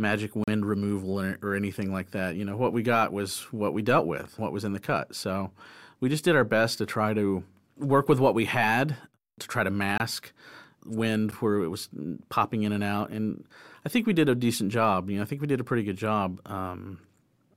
magic wind removal or, or, anything like that. You know, what we got was what we dealt with, what was in the cut. So we just did our best to try to work with what we had to try to mask wind where it was popping in and out. And I think we did a decent job. You know, I think we did a pretty good job. Um,